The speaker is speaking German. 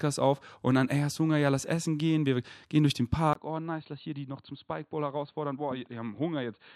auf und dann, ey, hast Hunger, ja, lass essen gehen, wir gehen durch den Park, oh nice, lass hier die noch zum Spikeball herausfordern, boah, wir haben Hunger jetzt,